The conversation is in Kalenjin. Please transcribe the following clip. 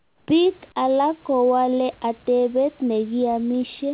Biik alak kowalee atebet nekiamishie